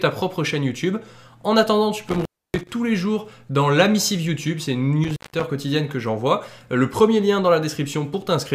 ta propre chaîne YouTube. En attendant, tu peux tous les jours dans la missive YouTube. C'est une quotidienne que j'envoie. Le premier lien dans la description pour t'inscrire.